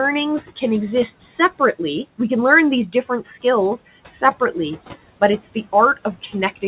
learnings can exist separately. We can learn these different skills separately, but it's the art of connecting